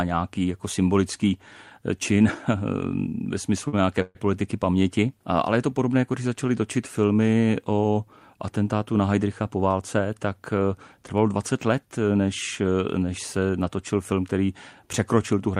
nějaký jako symbolický e, čin e, ve smyslu nějaké politiky paměti. Ale je to podobné, jako když začali točit filmy o atentátu na Heidricha po válce, tak e, trvalo 20 let, než, než se natočil film, který překročil tu